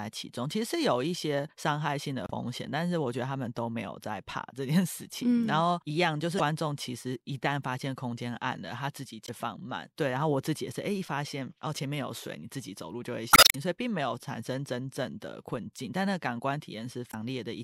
其中。其实有一些伤害性的风险，但是我觉得他们都没有在怕这件事情。然后一样，就是观众其实一旦发现空间暗了，他自己放慢。对，然后我自己也是，哎，一发现哦前面有水，你自己走路就会心，所以并没有产生真正的困境。但那个感官体验是强烈的。一